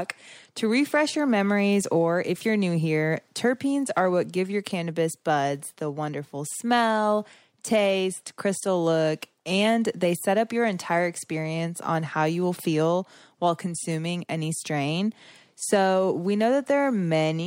To refresh your memories, or if you're new here, terpenes are what give your cannabis buds the wonderful smell, taste, crystal look, and they set up your entire experience on how you will feel while consuming any strain. So, we know that there are many